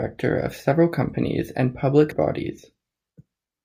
director of several companies and public bodies.